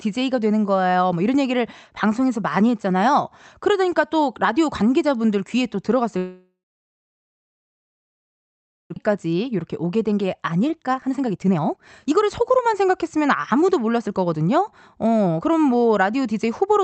DJ가 되는 거예요. 뭐 이런 얘기를 방송에서 많이 했잖아요. 그러다니까 또 라디오 관계자분들 귀에 또 들어갔을 자리까지 이렇게 오게 된 게 아닐까 하는 생각이 드네요. 이거를 속으로만 생각했으면 아무도 몰랐을 거거든요. 어, 그럼 뭐 라디오 디제이 후보로도